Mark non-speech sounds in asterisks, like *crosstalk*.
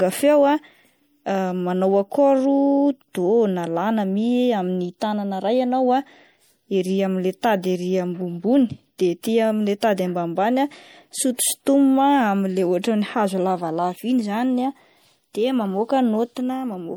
foa ah *hesitation* manao akôro dô na la na mi amin'ny tanàna iray ianao ah ery amin'ilay tady ery ambonimbony de ety amin'ilay tady ambanimbany sotisotomina amin'ilay ohatran'ny hazo lavalava iny izany ah mamoaka naoty na mamoka